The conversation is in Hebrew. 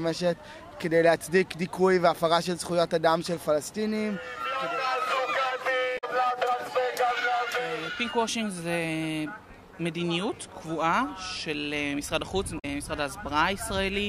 משמשת כדי להצדיק דיכוי והפרה של זכויות אדם של פלסטינים. פינק וושינג אה, זה מדיניות קבועה של אה, משרד החוץ, אה, משרד ההסברה הישראלי,